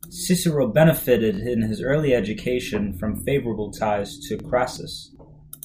Cicero benefited in his early education from favorable ties to Crassus.